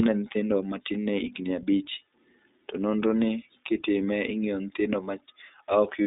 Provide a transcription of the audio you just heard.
ne nyithindo matin ne higni abich. To nonroni kitime ing'iyo nyithindo maok yud